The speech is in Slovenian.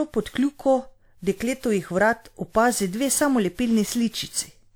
pod kljuko dekletovih vrat opazi dve samolepilni sličici.